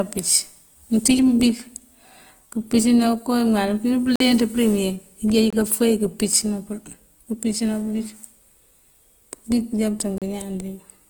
báampic, mëënţíj pëëbik këëmpicëna kowí mëëŋalëwí. Mëëyël kalenţ përun inkiyink këënjeej káfoy káapicëna pël, këëmpicëna pëëbik. Pëëbik ajá pëënţënk iñaan